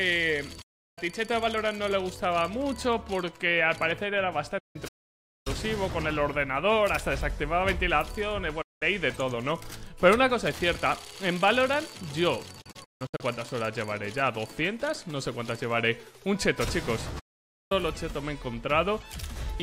que anticheto de Valorant no le gustaba mucho porque al parecer era bastante intrusivo con el ordenador, hasta desactivaba ventilaciones, bueno, ley de todo, ¿no? Pero una cosa es cierta, en Valorant yo pues no sé cuántas horas llevaré ya, 200, no sé cuántas llevaré. Un cheto, chicos, solo cheto me he encontrado